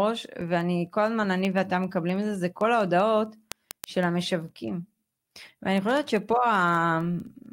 לראש, ואני כל הזמן, אני ואתה מקבלים את זה, זה כל ההודעות של המשווקים. ואני חושבת שפה